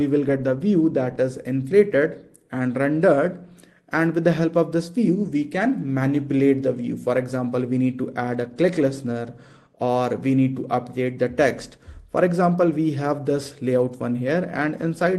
we will get the view that is inflated and rendered. And with the help of this view, we can manipulate the view. For example, we need to add a click listener or we need to update the text. For example, we have this layout one here and inside